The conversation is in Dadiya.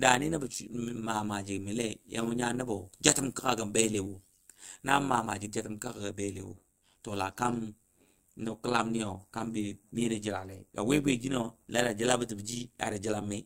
dani mə ma maaji gal yam ʊ tata jatəm kəka kaw0i lan ma maaji jatəm kəka go bele kaam fatəm maaji ja nyuwa bo